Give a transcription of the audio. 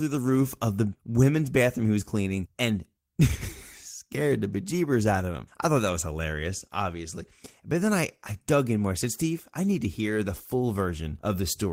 through the roof of the women's bathroom he was cleaning and. scared the bejeebers out of him. I thought that was hilarious, obviously. But then I, I dug in more. I said, Steve, I need to hear the full version of the story.